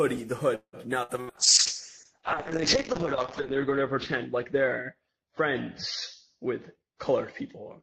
hoodie, the hood, not the mask. After they take the hood off, then they're going to pretend like they're friends with colored people